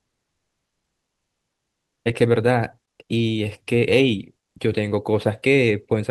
Es que es verdad, y es que, hey, yo tengo cosas que pueden